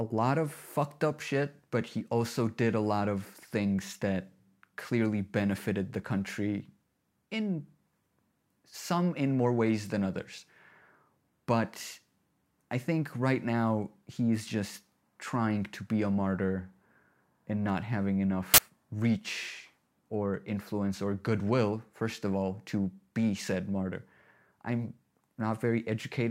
lot of fucked up shit, but he also did a lot of things that clearly benefited the country in some in more ways than others. But I think right now he's just trying to be a martyr and not having enough reach or influence or goodwill, first of all, to be said martyr. I'm not very educated